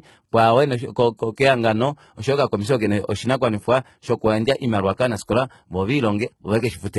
kwao ena ko- ko- kehangano oshoyo okakomisi oko kena oshinakuwanifwa shokuyandja oimaliwa kovanafikola voo velihonge voo vekeshifute